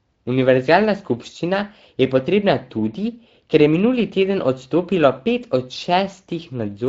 Univerzalna skupščina je potrebna tudi, ker je minuli teden odstopilo pet od šestih